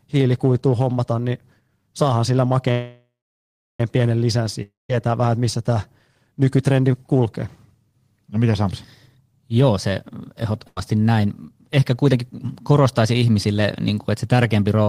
hiilikuitua hommata, niin saahan sillä makeen pienen lisän siihen tietää vähän, että missä tämä nykytrendi kulkee. No mitä Samsi? Joo, se ehdottomasti näin ehkä kuitenkin korostaisi ihmisille, niin kuin, että se tärkeämpi rooli